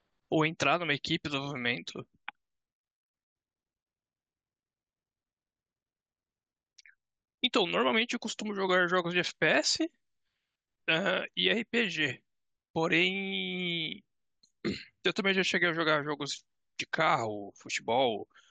ou entrar numa equipe de desenvolvimento. Então, normalmente eu costumo jogar jogos de FPS, ah, e RPG. Porém, eu também já cheguei a jogar jogos de carro, futebol,